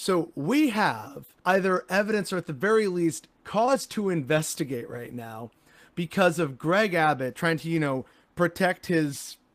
So we have either evidence or at the very least cause to investigate right now because of Greg Abbott trying to, you know, protect his